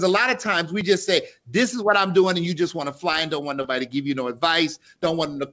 a lot of times we just say, This is what I'm doing, and you just want to fly and don't want nobody to give you no advice, don't want them to